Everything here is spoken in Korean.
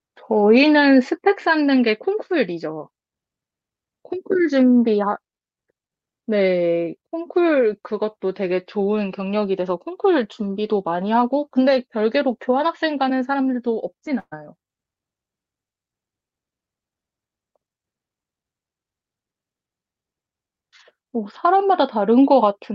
저희는 스펙 쌓는 게 콩쿨이죠. 콩쿨 준비, 하 네, 콩쿨 그것도 되게 좋은 경력이 돼서 콩쿨 준비도 많이 하고, 근데 별개로 교환학생 가는 사람들도 없진 않아요. 뭐 사람마다 다른 것 같은데,